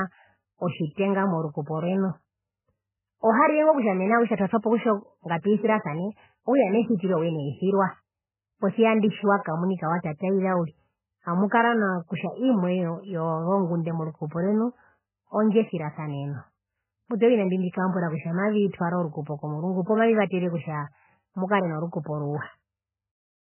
otjitenga morukupo rwenu, oharire ngo kutja mena rokutja twatwapo kutja ngatwisirasane okutja ami metjitire owina eisirwa posia indi tjiwakamunika awatataisa uri amukara na kutja imwe yozongunde morukupo rwenu ondjesirasaneno mutu oovina mbimbikambura kutja mavitwara okrukupo komurungu poo mavivatere kutja mukare norukupo oruwa.